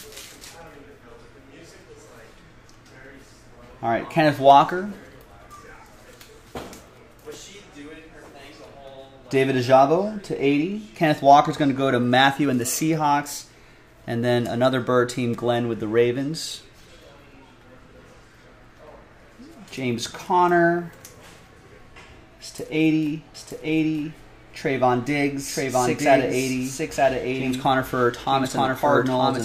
All right, Kenneth Walker. David Ojabo to 80. Kenneth Walker's going to go to Matthew and the Seahawks. And then another Bird team, Glenn, with the Ravens. James Conner is to 80. Trevon Diggs, 6 out of 80. James Conner for Thomas and the Cardinals. And